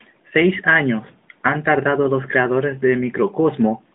Seis años han tardado los creadores de "Microcosmos"